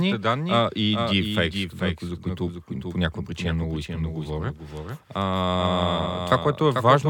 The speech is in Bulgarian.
данни а, и deepfakes, за които по някаква причина много искам да говоря, а, това, което